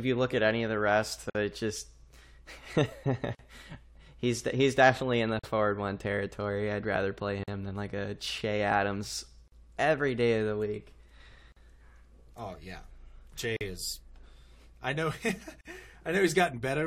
if you look at any of the rest, it just he's he's definitely in the forward one territory. I'd rather play him than like a Che Adams every day of the week. Oh yeah, Che is. I know, I know he's gotten better